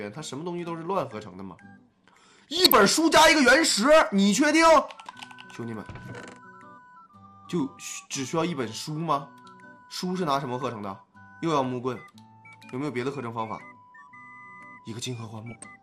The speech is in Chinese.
边，它什么东西都是乱合成的吗？一本书加一个原石，你确定，兄弟们？就只需要一本书吗？书是拿什么合成的？又要木棍，有没有别的合成方法？一个金合欢木，